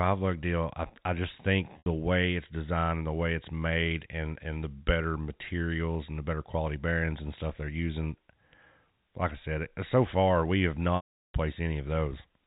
five lug deal, I, I just think the way it's designed and the way it's made and, and the better materials and the better quality bearings and stuff they're using, like I said, so far we have not replace any of those.